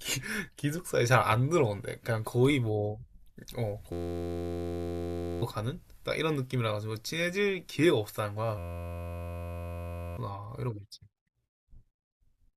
기- 기숙사에 잘 안 들어온대. 그냥 거의 뭐, 어, 거의 가는? 딱 이런 느낌이라 가지고 친해질 기회가 없다는 거야. 그렇구나. 이러고 있지.